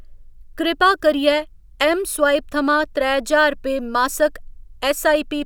कृपा करियै ऐम्मस्वाइप थमां त्रैऽ ज्हार रुपये मासक ऐस्सआईपी